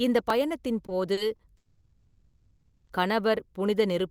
இந்த பயணத்தின் போது கணவர் புனித நெருப்பை